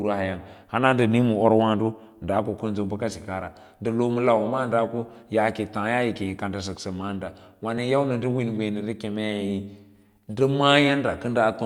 kaya hana nda nii ma rwaado daa ko kanso baka sikaa ra loo ma lawa maa da ko nga yaake taaye mee ka nda saksa maanda wa na yau nan da win ngwee nan da keme nda maa yadda ka daa